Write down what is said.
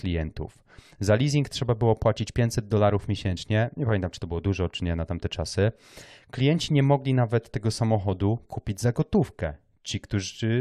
klientów. Za leasing trzeba było płacić 500 dolarów miesięcznie. Nie pamiętam, czy to było dużo, czy nie na tamte czasy. Klienci nie mogli nawet tego samochodu kupić za gotówkę ci, którzy